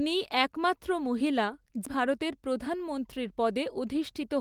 তিনিই একমাত্র মহিলা, ভারতের প্রধানমন্ত্রীর পদে অধিষ্ঠিত